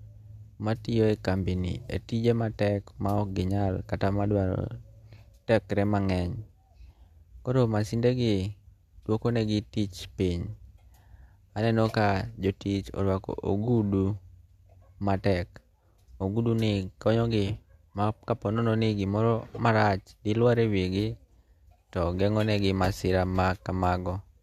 matiyo e kambi ni e tije matek ma ok ginyal kata madwaro tekre mang'eny. Koro masinde gi dwoko ne gi tich piny. Aneno ka jotich orwako ogudu matek. Ogudu gi konyo gi ma ka ponono no gimoro marach di lawar e wi gi to geng'o ne gi masira ma kamago.